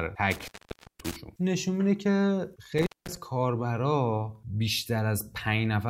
تک توشون نشون میده که خیلی کاربرا بیشتر از پنج نفر